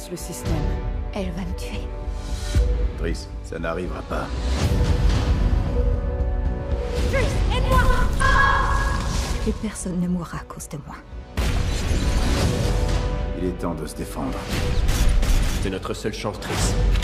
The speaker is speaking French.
le système. Elle va me tuer. Tris, ça n'arrivera pas. Triss, aide-moi Et personne ne mourra à cause de moi. Il est temps de se défendre. C'est notre seule chance, Triss.